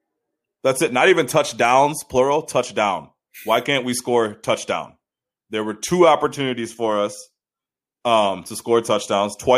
That's it. Not even touchdowns, plural, touchdown. Why can't we score touchdown? There were two opportunities for us um, to score touchdowns. Twice